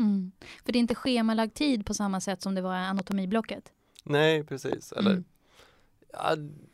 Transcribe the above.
Mm. För det är inte schemalagd tid på samma sätt som det var i anatomiblocket. Nej, precis. Eller, mm. ja,